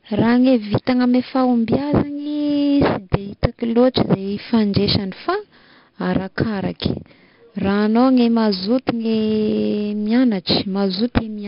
Raha ne vintagna amia fahombiazagny sy de hitako loatry izay ifandraisagny fa arakaraky raha agnao gny mazoto ny mianatry, mazoto i